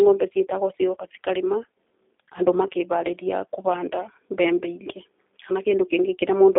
ng'ombe ciĩtagwo cigoka cikarĩma andũ makĩharĩria kũhanda mbembe ingĩ. Kana kĩndũ kĩngĩ kĩrĩa